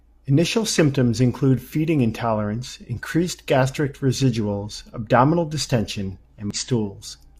Initial symptoms include feeding intolerance, increased gastric residuals, abdominal distension and stools.